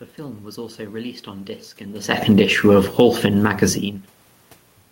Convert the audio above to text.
The film was also released on disk in the second issue of "Wholphin Magazine".